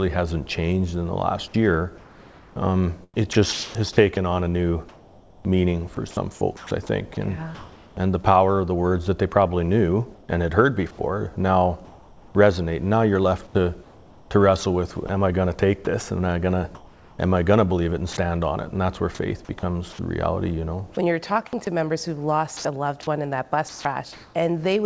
hasn't changed in the last year. Um, it just has taken on a new meaning for some folks, I think. And, yeah. and the power of the words that they probably knew and had heard before now resonate. Now you're left to, to wrestle with, am I going to take this? Am I going to am I going to believe it and stand on it? And that's where faith becomes reality, you know. When you're talking to members who've lost a loved one in that bus crash, and they